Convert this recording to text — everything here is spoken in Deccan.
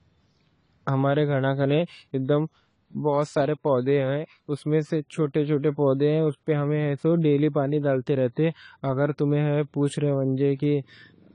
ہمارے گھر میں بہت سارے پودے ہیں، اس میں چھوٹے چھوٹے پودے ہیں، ہم ایسو ڈیلی پانی ڈالتے رہتے۔ اگر تمہیں پوچھ رہے کہ